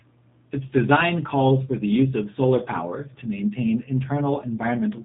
Its design calls for the use of solar power to maintain internal environmental